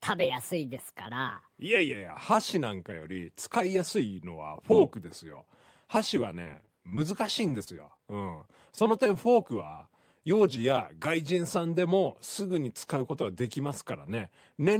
食べやすいですから。いやいやいや、箸なんかより使いやすいのはフォークですよ。箸はね、難しいんですよ。うん。その点フォークは、幼児や外人さんでもすぐに使うことはできますからね。年